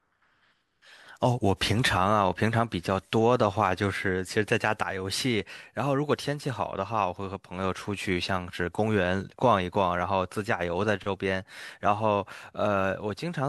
哦，我平常啊，我平常比较多的话就是，其实在家打游戏，然后如果天气好的话，我会和朋友出去，像是公园逛一逛，然后自驾游在周边，然后呃，我经常